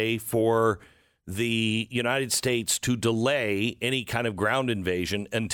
for the United States to delay any kind of ground invasion